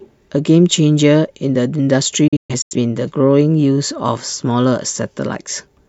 A game changer in the industry has been the growing use of smaller satellites